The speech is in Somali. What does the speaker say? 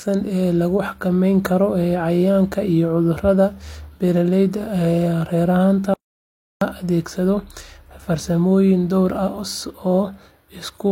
ee lagu xakameyn karo cayayaanka iyo cudurrada beerashada reexaanta la adeegsado farsamooyin dhowr ah oo isku